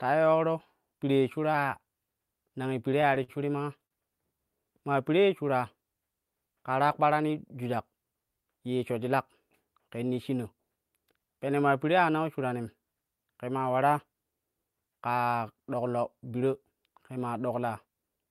ta yoro piree shura ya nangi piree a ti shurim maa. Maa piree shura ke ta ra kparanii jujak yee shojilale ken nishshina pene maa piree anau shuranim ke maa ulara ka ɗoklo biro, ke maa ɗokla